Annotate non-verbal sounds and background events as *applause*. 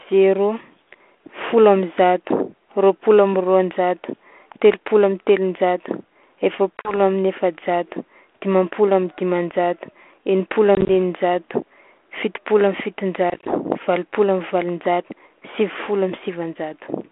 Zéro, folo amby zato, roapolo amby roanjato, telopolo am'telonjato, efapolo amin'efajato, dimampolo am'dimanjato, enimpolo amin'eninjato, fitopolo am'fitonjato, *noise* valopolo am'valonjato, sivifolo am'sivanjato.